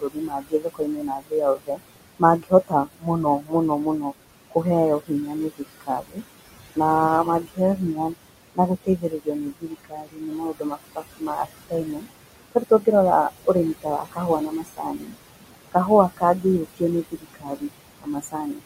mangĩ thoko-inĩ na thĩ yothe, mangĩhota mũno mũno mũno kũheo hinya nĩ thirikari, na mangĩheo hinya na gũtaithĩrĩrio nĩ thirikari nĩ maũndũ matigaine. Tarĩu tũngĩrora ũrĩmi wa kahũa na macani, kahũa kangĩiyũkio nĩ thirikari na macani,